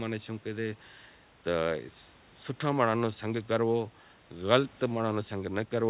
ماناں شوں کہیسے تہ سوٹھا مانڑاں نو سنگ کرو غلط مانڑاں نو سنگ ناں کرو